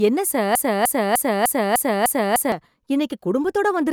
என்ன சார்! இன்னைக்கு குடும்பத்தோட வந்து